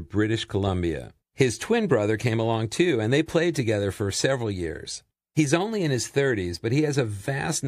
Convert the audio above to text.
British Columbia. His twin brother came along too, and they played together for several years. He's only in his 30s, but he has a vast